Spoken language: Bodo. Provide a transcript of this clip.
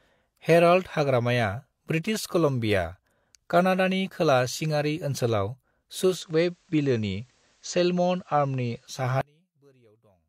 हेराल्ड हाग्रामाया ब्रिटिश कलम्बिया, कानाडानि खोला सिङारि ओनसोलाव शूसवैप बिलोनि सैल्मन आर्मनि साहानि बोरियाव दं।